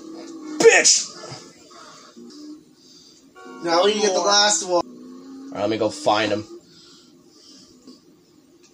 Bitch! Now we can get the last one. Alright, let me go find him.